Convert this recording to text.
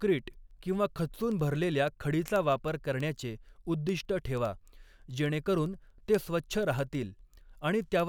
concrete किंवा खच्चून भरलेल्या खडीचा वापर करण्याचे उद्दिष्ट ठेवा, जेणेकरून ते स्वच्छ राहतील आणि त्यावर